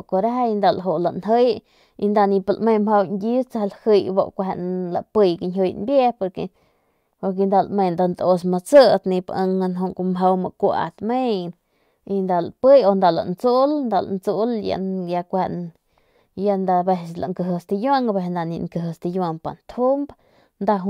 kuaju reje nda laju lanjiy y nda nip lame mjau ñkis nda lajiy y nda lajiy kañjiu mbie nda nip lame mjau ñkis matsit y nda lantsul y vevces nda lankiji stikiuang veces ya me nda